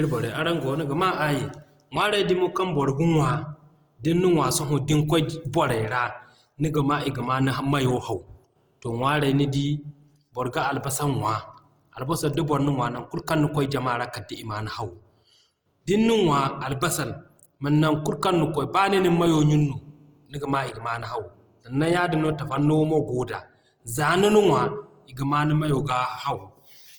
borey araŋ goono ga maa aayi. Ŋwaaray dumo kaŋ boro ga ŋwa din na ŋwa sohõ din kwaay borey ra niga ma i ga maa ni mayo haw to ŋwaaray nidi: boro ga Albasan ŋwa. Albasan da boro na ŋwa non kulu kaŋ ni kwaay jama ra kala d'i maa ni hawo. Din na ŋwa Albasan non kulu kaŋ ni kwaay b'a ni nin mayo ɲunu no, niga ma i ga maa ni hawo. Sannan yaadin no Tafarnuwa mo goo da. Z'a nina ŋwa, i ga maa ni mayo ga hawo.